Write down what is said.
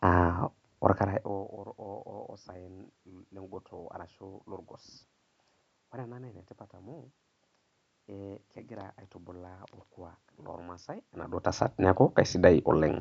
aa or oo osaen le ng'otoo arashu lorgos. Ore ena naa ene tipat amu ee kigira aitubulaa orkuak loormaasai enaduoa tasat. Neeku kaisidai oleng'